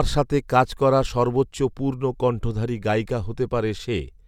সাথে কাজ করা সর্বোচ্চ পূর্ণ কণ্ঠধারী গায়িকা হতে পারে সে